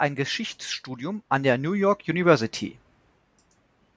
ein Geschichtsstudium an der New York University.